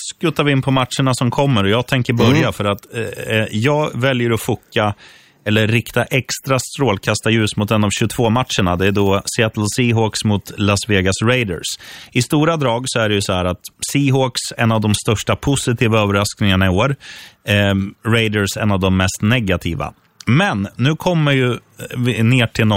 skuttar vi in på matcherna som kommer och jag tänker börja mm. för att eh, eh jag väljer att foka eller rikta extra strålkastarljus mot en av 22 matcherna. Det är då Seattle Seahawks mot Las Vegas Raiders. I stora drag så är det ju så här att Seahawks, en av de största positiva överraskningarna i år. Eh, Raiders, en av de mest negativa. Men nu kommer ju eh, ner till